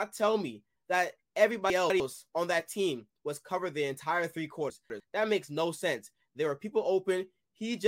tell me that everybody else on that team was covered the entire three quarters. That makes no sense. There were people open. He